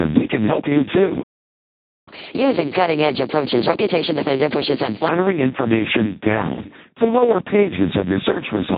and we can help you too. Using cutting edge approaches, Reputation Defender pushes unflattering information down to lower pages of your search results